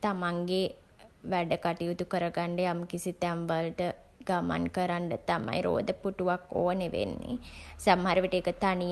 තමන්ගේ වැඩ කටයුතු කරගන්ඩ යම්කිසි තැන් වලට ගමන් කරන්ඩ තමයි රෝද පුටුවක් ඕන වෙන්නේ. සමහර විට ඒක තනියම